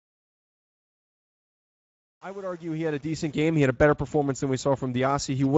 and I would argue he had a decent game. He had a better performance than we saw from DeOssie. He was